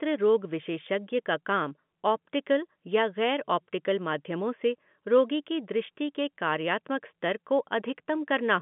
रोग विशेषज्ञ का काम ऑप्टिकल या गैर ऑप्टिकल माध्यमों से रोगी की दृष्टि के कार्यात्मक स्तर को अधिकतम करना